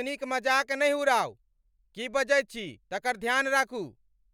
पत्नीक मजाक नहि उड़ाउ। की बजैत छी तकर ध्यान राखू!